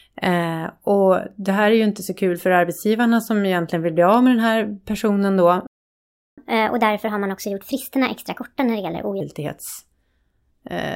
Eh, och det här är ju inte så kul för arbetsgivarna som egentligen vill bli av med den här personen då. Eh, och därför har man också gjort fristerna extra korta när det gäller ogiltighetstalan.